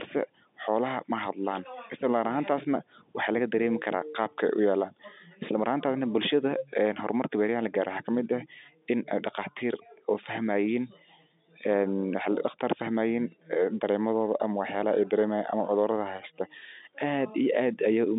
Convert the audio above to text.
waxaa sido kale salad waxaa lagu daraa nyanya lajarjaray boosha isku dayo suashan waxaay tahay waziirka disida jidka